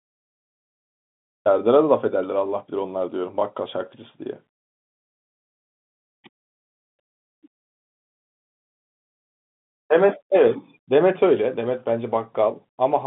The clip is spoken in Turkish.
Serdar'a da laf ederler Allah bilir onlar diyorum bakkal şarkıcısı diye. Demet Evet. Demet öyle. Demet bence bakkal. Ama